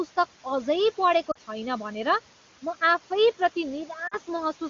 पुस्तक अझै पढेको छैन भनेर म आफैप्रति निराश महसुस